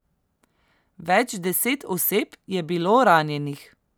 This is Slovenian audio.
Več deset oseb je bilo ranjenih.